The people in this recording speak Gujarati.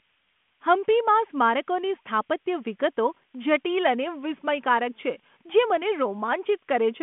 હમ્પીમાં સ્મારકોની સ્થાપત્ય વિગતો જટિલ અને વિસ્મયકારક છે, જે મને રોમાંચિત કરે